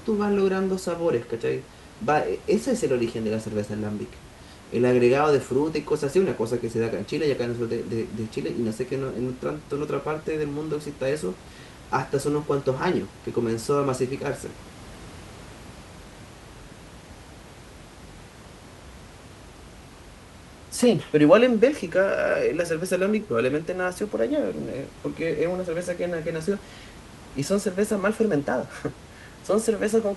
tú vas logrando sabores, ¿cachai? Va, e- ese es el origen de la cerveza en Lambic. El agregado de fruta y cosas así, una cosa que se da acá en Chile y acá en el sur de, de- de Chile, y no sé que no- en, tanto en otra parte del mundo exista eso, hasta hace unos cuantos años que comenzó a masificarse. Sí, pero igual en Bélgica eh, la cerveza Lambic probablemente nació por allá, eh, porque es una cerveza que, na- que nació y son cervezas mal fermentadas, son cervezas con